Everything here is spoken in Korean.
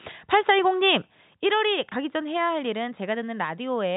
8420님. 1월이 가기 전 해야 할 일은 제가 듣는 라디오에